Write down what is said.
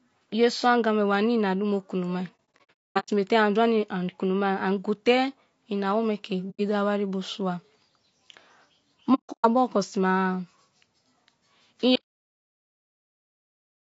ye so anga me bu ane ina dumo kunomai ina sime te anju ane ani kuno mai an suai moku an bai oko sime a in ye